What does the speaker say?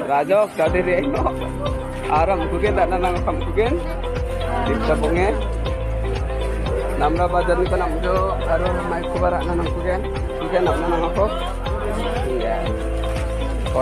Rajok tadi reko. Aram kugen tak nanang kam kugen. di punge. Namra badan ni panam jo aro mai kubara nanang kugen. Kugen nak nanang apo? Iya.